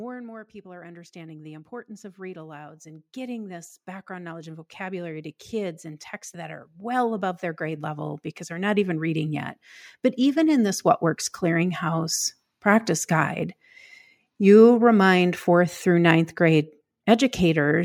more and more people are understanding the importance of read alouds and getting this background knowledge and vocabulary to kids and texts that are well above their grade level because they're not even reading yet. But even in this What Works Clearinghouse practice guide, you remind fourth through ninth grade educators